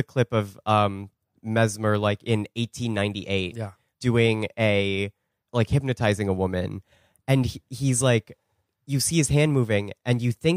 a clip of um, Mesmer like in 1898 yeah. doing a, like hypnotizing a woman. And he, he's like, you see his hand moving and you think